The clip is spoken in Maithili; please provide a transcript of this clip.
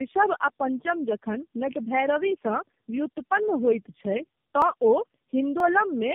ऋषभ आ पंचम जखन नटभैरवीसँ व्युत्पन्न होइत छै तँ ओ हिन्दोलममे